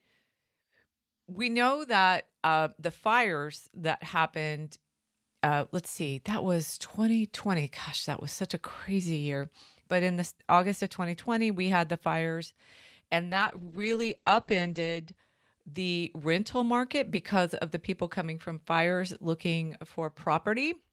We know that uh, the fires that happened, uh, let's see, that was 2020. Gosh, that was such a crazy year. But in this August of 2020, we had the fires, and that really upended the rental market because of the people coming from fires looking for property.